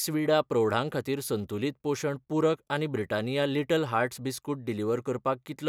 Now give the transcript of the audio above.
Maxvida प्रौढां खातीर संतुलित पोशण पूरक आनी Britannia Little Hearts biscuit deliver करपाक कितलो